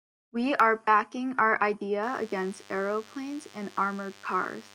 We are backing our Idea against aeroplanes and armoured cars.